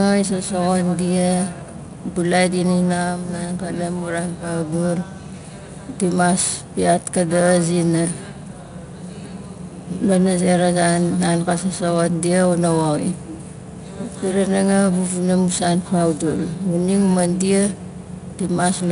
nanga xai sasoxot dia bulai dinai nagam nan ka na muran fakdul di mas piat kadaxa zina wana zera zan nan ka sasoxot dia xuna woxin piran nanga a vuvuna musan vaudul ma nu ma dia dina mas